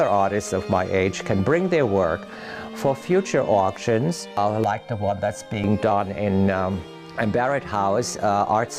artists of my age can bring their work for future auctions uh, like the one that's being done in um, and Barrett House uh, Art